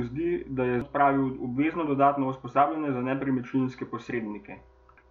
zdi, da je odpravil obvezno dodatno usposabljanje za nepremičninske posrednike.